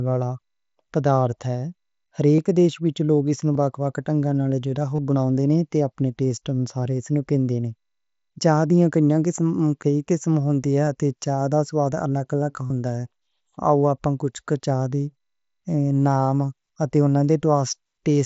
جاندا پردارتھ ہے۔ ہر اک دیش وِچ لوک اس نوں وکھ وکھ ڈھنگاں نال جیڑا اوہ بناؤندے نیں تے اپنے ذوق مطابق اس نوں پیندے نیں۔ چاء دیاں کئی طرحاں ہُندیاں نیں اتے چاء دا سواد الگ الگ ہوندا ہے۔ آؤ اپاں چاء دیاں کجھ ناں اتے اونہاں نوں سواد